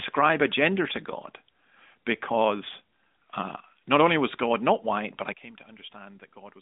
ascribe a gender to God because uh, not only was God not white, but I came to understand that God